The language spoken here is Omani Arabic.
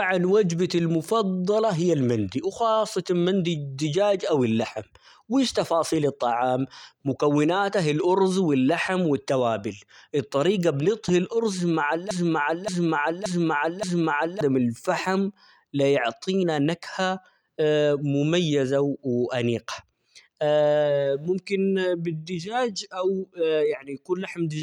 وجبتي المفضلة هي المندي ، وخاصة مندي الدجاج، أو اللحم ،وايش تفاصيل الطعام؟ مكوناته الأرز ،واللحم ،والتوابل، الطريقة بنطهي الأرز مع اللحم الفحم ليعطينا نكهه مميزة -و-وأنيقة ممكن بالدجاج أو يعني يكون لحم